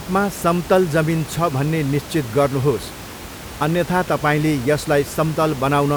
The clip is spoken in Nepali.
प्लटमा समतल जमिन छ भन्ने निश्चित गर्नुहोस्, अन्यथा तपाईँले यसलाई समतल बनाउन